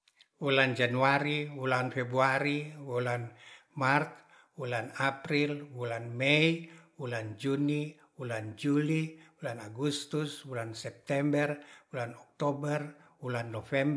Wulan januari wulan februari wulan mart wulan april wulan mei wulain juni wulan juli wulan agustus wulan september wulan okteber wulan november